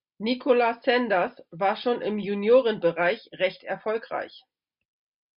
Nicola Sanders war schon im Juniorenbereich recht erfolgreich.